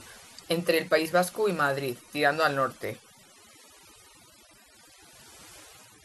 entre el País Vasco y Madrid, tirando al norte.